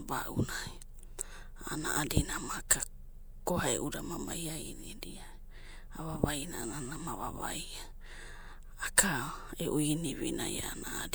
abaunai, a'anana a'adina amaka, goae'uda ama maiainidia a'avavaina ama vavaia aka e'u inivinai a'anana